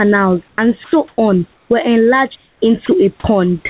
canals and so on, were enlarged into a pond.